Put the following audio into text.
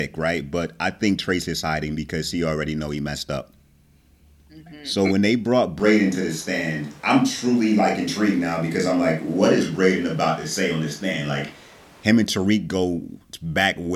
right? But I think Trace is hiding because he already know he messed up. Mm-hmm. So when they brought Brayden to the stand, I'm truly like intrigued now because I'm like, what is Brayden about to say on the stand? Like, him and Tariq go back way